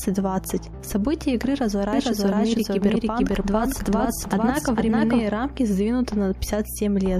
2020. События игры разворачиваются в мире Киберпанк 2020, однако временные рамки сдвинуты на 57 лет.